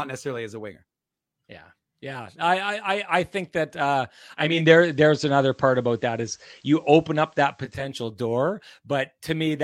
necessarily as a winger. Yeah, yeah, I I I think that uh, I mean there there's another part about that is you open up that potential door, but to me